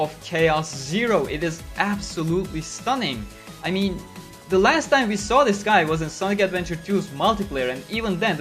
of Chaos Zero, it is absolutely stunning. I mean, the last time we saw this guy was in Sonic Adventure 2's multiplayer and even then the